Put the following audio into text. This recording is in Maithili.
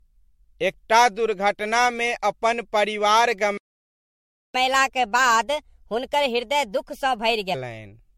एकटा दुर्घटनामे अपन परिवार गमएलाक बाद हुनकर ह्रदय दुखसँ भरि गेलनि।